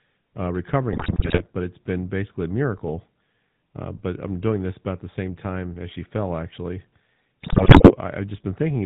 uh, recovering from that, but it's been basically a miracle uh, but I'm doing this about the same time as she fell, actually. So I, have just been thinking